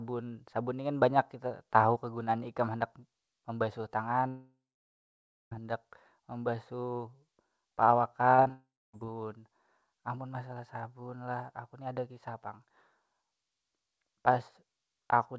sabun sabun ni kan banyak kita tahu kegunaan ikam handak membasuh tangan handak membasuh peawakan besabun amun masalah sabun lah aku ni ada kisah pang pas aku